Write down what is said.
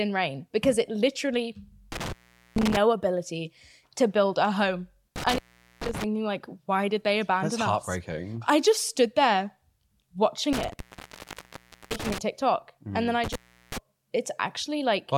in rain because it literally no ability to build a home. thinking like, why did they abandon That's us? heartbreaking. I just stood there watching TikTok. Mm. And then I it's actually like Well,